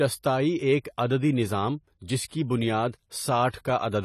شصتائی ایک عددی نظام جس کی بنیاد ساٹھ کا عدد